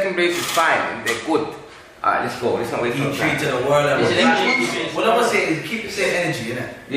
place is fine, and they're good. Alright, let's go. Let's not waste no time. to the world level. What I'm gonna say is keep the same energy, innit?